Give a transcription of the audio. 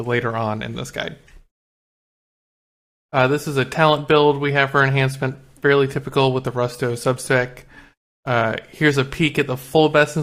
later on in this guide. Uh, this is a talent build we have for enhancement, fairly typical with the Rusto subspec. Uh, here's a peek at the full best in